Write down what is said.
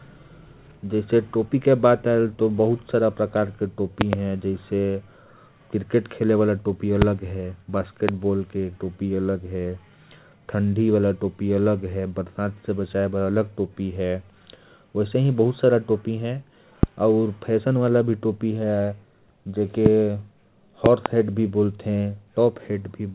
जैसे टोपी की बात आई तो, बहुत सारे प्रकार की टोपी होती हैं। जैसे क्रिकेट टोपी, बरसाती टोपी, ठंडी टोपी, बास्केटबॉल टोपी। इसके अलावा बहुत सारी फैशन वाली टोपी भी होती हैं, जैसे हॉर्स हैट, टॉप हैट।